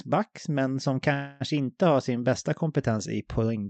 men som kanske inte har sin bästa kompetens i